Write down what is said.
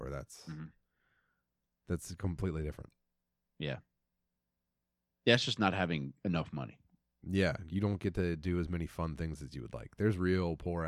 That's mm-hmm. that's completely different. Yeah, that's just not having enough money. Yeah, you don't get to do as many fun things as you would like. There's real poor